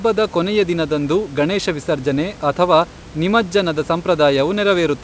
ಹಬ್ಬದ ಕೊನೆಯ ದಿನದಂದು, ಗಣೇಶ ವಿಸರ್ಜನೆ ಅಥವಾ ನಿಮಜ್ಜನದ ಸಂಪ್ರದಾಯವು ನೆರವೇರುತ್ತದೆ.